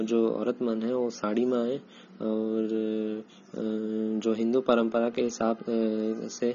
अउ औरत मन ला साड़ी पहनना चाही। आदर्श विवाह करे खातिर पूरा रश्म हिन्दू रीति रिवाज से